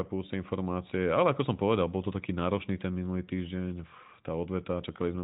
prekvapujúce informácie, ale ako som povedal, bol to taký náročný ten minulý týždeň, Uf, tá odveta, čakali sme